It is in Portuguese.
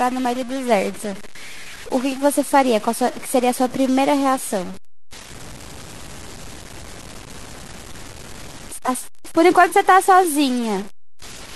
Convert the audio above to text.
numa ilha deserta. O que que você faria? Qual sua- que seria a sua primeira reação? Você tá- Por enquanto você tá sozinha,